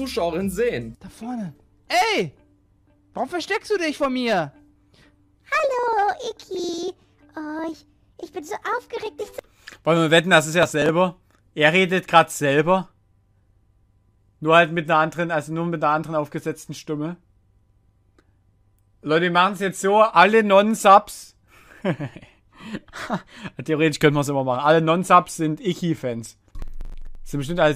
Zuschauerin sehen. Da vorne. Ey! Warum versteckst du dich vor mir? Hallo, Icky. Oh, ich, ich bin so aufgeregt. Ich Wollen wir wetten, das ist er selber? Er redet gerade selber. Nur halt mit einer anderen, also nur mit einer anderen aufgesetzten Stimme. Leute, machen es jetzt so, alle Non-Subs. Theoretisch könnten wir es immer machen. Alle Non-Subs sind ichi fans Sind bestimmt alles